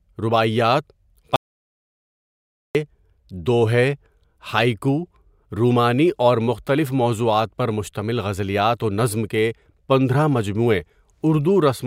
رباعیات، دوہے، ہایٔکو، رومانی اور مختلف موضوعات پر مشتمل غزلیات و نظم کے پندرہ مجموعے اردو رسم